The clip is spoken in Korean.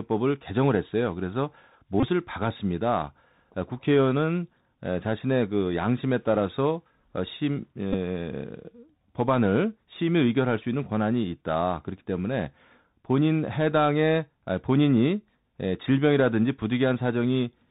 국회법을 개정을 했어요. 그래서 못을 박았습니다. 어, 국회의원은 자신의 그 양심에 따라서 어, 심 에, 법안을 심의 의결할 수 있는 권한이 있다. 그렇기 때문에 본인 해당의 아, 본인이 예, 질병이라든지 부득이한 사정이